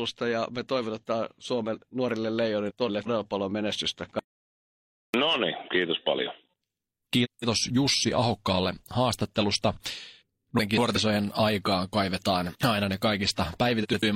ja me toivotetaan Suomen nuorille leijonille todella paljon menestystä No niin, kiitos paljon. Kiitos Jussi Ahokkaalle haastattelusta. Nuorten kisojen aikaa kaivetaan aina ne kaikista päivitettyimmät